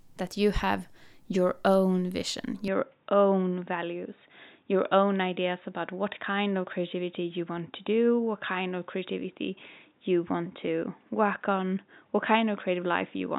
that you have your own vision, your own values, your own ideas about what kind of creativity you want to do, what kind of creativity you want to work on, what kind of creative life you